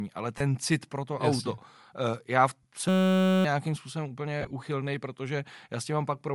ale ten cit pro to Jasně. auto. Já jsem nějakým způsobem úplně uchylný, protože já s tím mám pak